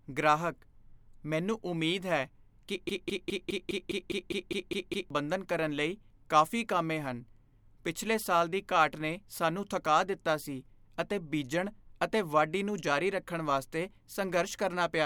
ਗ੍ਰਾਹਕ "ਮੈਨੂੰ ਉਮੀਦ ਹੈ ਕੀ ਪ੍ਰਬੰਧਨ ਕਰਨ ਲਈ ਕਾਫ਼ੀ ਕਾਮੇ ਹਨ ਪਿਛਲੇ ਸਾਲ ਦੀ ਘਾਟ ਨੇ ਸਾਨੂੰ ਥਕਾ ਦਿੱਤਾ ਸੀ ਅਤੇ ਬੀਜਣ ਅਤੇ ਵਾਢੀ ਨੂੰ ਜਾਰੀ ਰੱਖਣ ਵਾਸਤੇ ਸੰਘਰਸ਼ ਕਰਨਾ ਪਿਆ